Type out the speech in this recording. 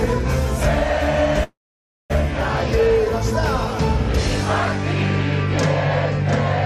Martin.